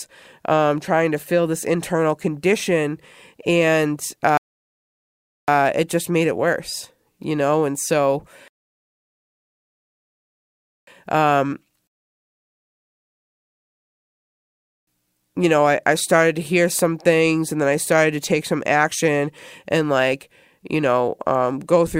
um, trying to fill this internal condition. And uh, it just made it worse, you know? And so, um, you know, I, I started to hear some things and then I started to take some action and like, you know, um, go through